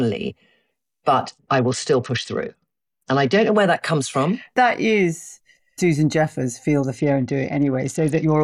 internally, but I will still push through. And I don't know where that comes from. That is Susan Jeffers, Feel the Fear and Do It Anyway, so that you're